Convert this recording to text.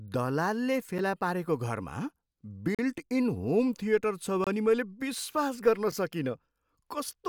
दलालले फेला पारेको घरमा बिल्ट इन होम थिएटर छ भनी मैले विश्वास गर्न सकिनँ। कस्तो